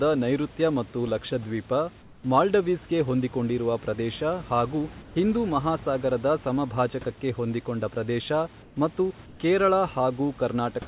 ನೈಋತ್ಯ ಮತ್ತು ಲಕ್ಷದ್ವೀಪ, ಮಾಲ್ಡವೀಸ್ ಗೆ ಹೊಂದಿಕೊಂಡಿರುವ ಪ್ರದೇಶ ಹಾಗೂ ಹಿಂದೂ ಮಹಾಸಾಗರದ ಸಮಭಾಜಕಕ್ಕೆ ಹೊಂದಿಕೊಂಡ ಪ್ರದೇಶ ಮತ್ತು ಕೇರಳ ಹಾಗೂ ಕರ್ನಾಟಕದ